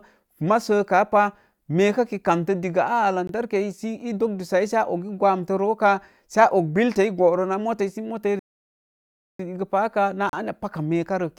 maz səkaa pa, meeka ki kamtə, digga a̱a lamtarki ya dogdi sa'a si a ogi gwamut roo kaa si a og billeta ii goro naa molai, sə motai ii rii gə paa kaa meeka riiki,